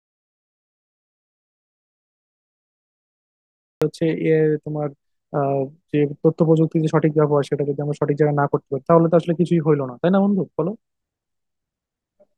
হচ্ছে এ তোমার আহ, যে তথ্য প্রযুক্তির যে সঠিক ব্যবহার সেটা যদি আমরা সঠিক জায়গায় না করতে পারি তাহলে তো আসলে কিছুই হইলো না তাই না বন্ধু বলো